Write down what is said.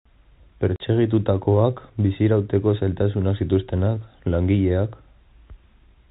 Pertsegitutakoak, bizirauteko zailtasunak zituztenak, langileak...